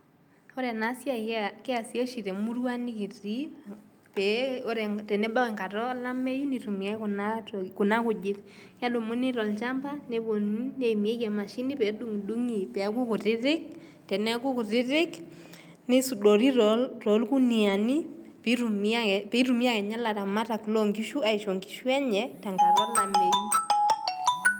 Ore ena siai naa keesi oshi temurua nikitii pee ore tenebau enkata olameyu nitumiai kuna kujit, kedumuni tolchamba neponunui neimieki emashini pee edung'i pee eeku nkutitik teneeku kutitik niaudori torkuniyiani pee itumia kenya ilaramatak loonkishu aisho aisho nkishu enye tenkata olameyu.